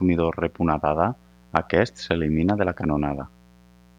consumidor rep una dada, aquest s'elimina de la canonada.